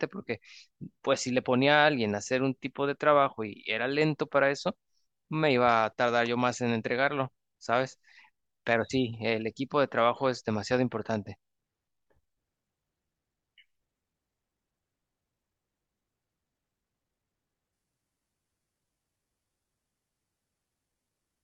porque pues si le ponía a alguien a hacer un tipo de trabajo y era lento para eso, me iba a tardar yo más en entregarlo, ¿sabes? Pero sí, el equipo de trabajo es demasiado importante.